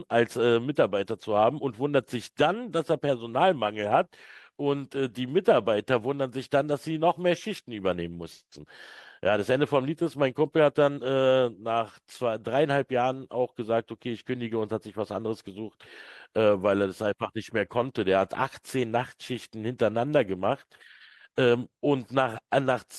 als äh, Mitarbeiter zu haben und wundert sich dann, dass er Personalmangel hat. Und äh, die Mitarbeiter wundern sich dann, dass sie noch mehr Schichten übernehmen mussten. Ja, das Ende vom Lied ist, mein Kumpel hat dann äh, nach zwei, dreieinhalb Jahren auch gesagt, okay, ich kündige und hat sich was anderes gesucht, äh, weil er das einfach nicht mehr konnte. Der hat 18 Nachtschichten hintereinander gemacht ähm, und nach, äh, nach